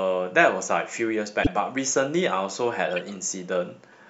uh that was like few years back but recently I also had a incident